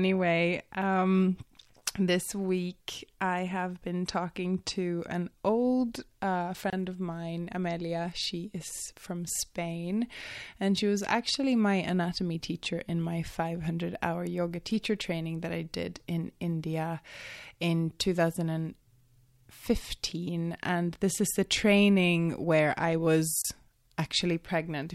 anyway, um, this week I have been talking to an old uh, friend of mine, Amelia. She is from Spain, and she was actually my anatomy teacher in my 500 hour yoga teacher training that I did in India in 2015. And this is the training where I was actually pregnant.